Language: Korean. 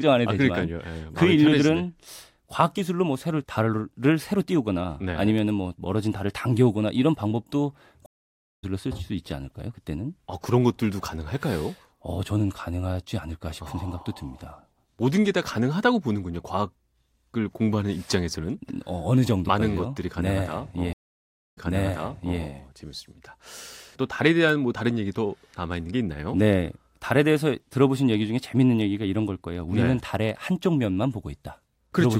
안 해도 아, 되지만 네, 그 인류들은 편해지네. 과학기술로 뭐 새로 달을 새로 띄우거나 네. 아니면은 뭐 멀어진 달을 당겨오거나 이런 방법도 과학기술로 쓸 수 있지 않을까요? 그때는? 아 그런 것들도 가능할까요? 어 저는 가능하지 않을까 싶은 아... 생각도 듭니다. 모든 게 다 가능하다고 보는군요. 과학을 공부하는 입장에서는 어, 느 정도 많은 것들이 네, 가능하다. 네. 어, 예. 재밌습니다. 또 달에 대한 뭐 다른 얘기도 남아 있는 게 있나요? 네. 달에 대해서 들어보신 얘기 중에 재밌는 얘기가 이런 걸 거예요. 우리는 네. 달의 한쪽 면만 보고 있다. 그렇죠.